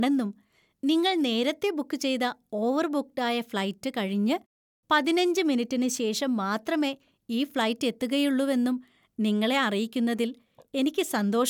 ആണെന്നും നിങ്ങൾ നേരത്തെ ബുക്ക് ചെയ്ത ഓവർബുക്ക്ഡ് ആയ ഫ്ലൈറ്റ് കഴിഞ്ഞ് പതിനഞ്ച് മിനിറ്റിനു ശേഷം മാത്രമേ ഈ ഫ്ലൈറ്റ് എത്തുകയുള്ളൂവെന്നും നിങ്ങളെ അറിയിക്കുന്നതിൽ എനിക്ക് സന്തോഷമുണ്ട്.